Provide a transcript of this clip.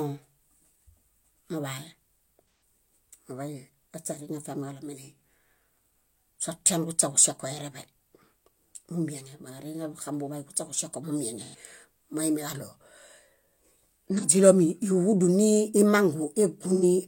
muḃaye, muḃay baśeḃariŋe afiamiġaɭo miinisotian niġuśeġuŝẽko ereḃay. Mumueŋe bariŋebuxamiḃuḃay kuśeġuŝẽko mumieŋe. Moimiġaɭo naźiɭomi íġudun nimangu igũ